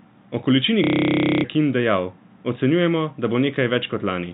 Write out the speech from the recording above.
O količini Jakin dejal: "Ocenjujemo, da bo nekaj več kot lani.